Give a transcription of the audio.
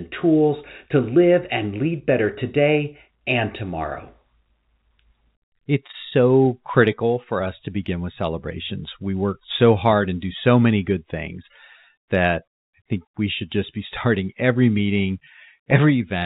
and tools to live and lead better today and tomorrow. It's so critical for us to begin with celebrations. We work so hard and do so many good things that I think we should just be starting every meeting, every event